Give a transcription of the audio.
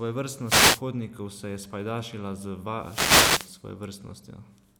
Svojevrstnost pohodnikov se je spajdašila z vaško svojevrstnostjo.